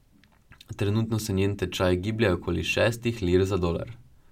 Trenutno se njen tečaj giblje okoli šestih lir za dolar.